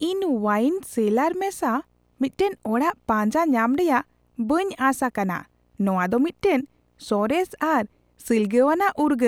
ᱤᱧ ᱳᱣᱟᱭᱤᱱ ᱥᱮᱞᱟᱨ ᱢᱮᱥᱟ ᱢᱤᱫᱴᱟᱝ ᱚᱲᱟᱜ ᱯᱟᱸᱡᱟ ᱧᱟᱢ ᱨᱮᱭᱟᱜ ᱵᱟᱹᱧ ᱟᱸᱥ ᱟᱠᱟᱱᱟ ᱼ ᱱᱚᱶᱟ ᱫᱚ ᱢᱤᱫᱴᱟᱝ ᱥᱚᱨᱮᱥ ᱟᱨ ᱥᱤᱞᱜᱟᱹᱣᱟᱱᱟᱜ ᱩᱨᱜᱟᱹᱱ